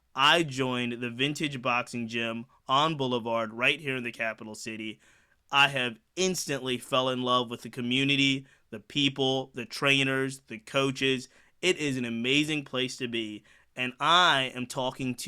I joined the Vintage Boxing Gym on Boulevard right here in the capital city. I have instantly fell in love with the community, the people, the trainers, the coaches. It is an amazing place to be. And I am talking